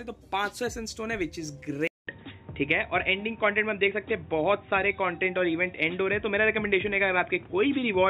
तो पाँच सौ एसेंस स्टोन है विच इज़ ग्रेट ठीक है और एंडिंग कंटेंट में हम देख सकते हैं बहुत सारे कंटेंट और इवेंट एंड हो रहे हैं तो मेरा रिकमेंडेशन है अगर आपके कोई भी रिवॉर्ड्स